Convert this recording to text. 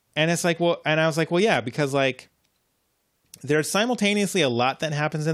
and it's like, well, and I was like, well, yeah, because like there's simultaneously a lot that happens in